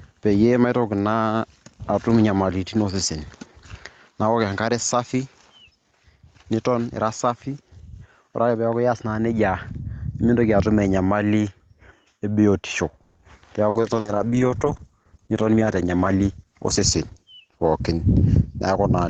peyie maitoki naa atum inyamalitin osesen. Naok enkare safi, niton ira safi, ore ake peeku iyas naa nejia nimintoki atum enyamali ebiotisho. Keek eton ira bioto, niton miata enyamali osesen pookin. Neeku na